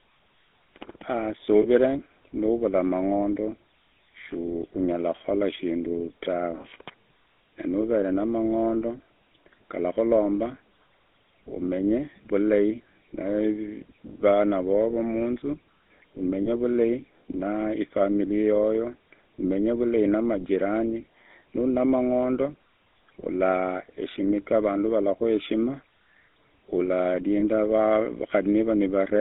Suvila nuvula amang'ondo shunyala kokola ishindu tawe, na novere na mang'ondo galakoromba omenye vulai na vena vovo munzu, omenye vulai na efamiri yoyo, omenye vulai na amajirani, nuri na mang'ondo ulaheshimika, avandu valakuha heshima, ularinda avandu, kari niνa navatende